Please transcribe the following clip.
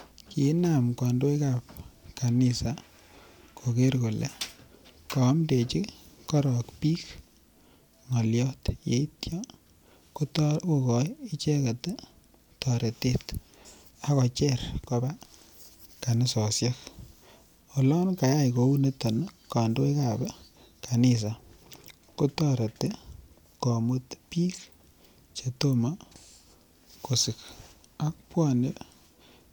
kiinam kandoikab kanisa koker kole kaamndechi biik korong ng'oliot, yeitia kotoi kokochi icheket ii toretet akocher kopaa kanisosiek olan kayai kounitet kandoikab kanisa kotoreti komut biik chetomo kosik ak bwone